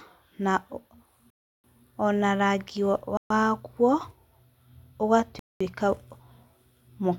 na ona rangi waguo ũgatuĩka